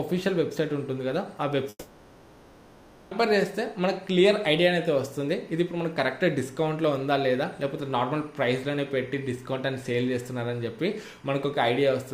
official website ఉంటుంది కదా ఆ వెబ్సైట్లో కంపేర్ చేస్తే మనకు క్లియర్ ఐడియా అయితే వస్తుంది ఇది ఇప్పుడు మనకు కరెక్ట్ డిస్కౌంట్లో ఉందా లేదా లేకపోతే నార్మల్ ప్రైస్లోనే పెట్టి డిస్కౌంట్ అని సేల్ చేస్తున్నారని చెప్పి మనకు ఒక ఐడియా